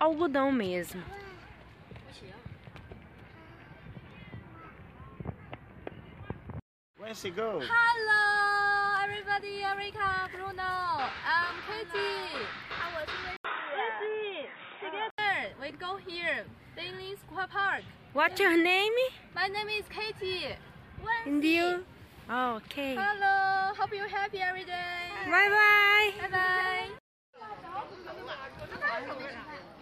algodão mesmo. Where's he go? Hello, everybody, Erica, Bruno, I'm Katie. I was Lindsay. Lindsay, together we go here, Daily Square Park. What's your name? My name is Katie. Lindsay. And you? Oh, okay. Hello, hope you happy every day. Bye bye. Bye bye.